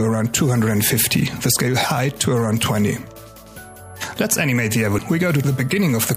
around 250, the scale height to around 20. Let's animate the evolution. We go to the beginning of the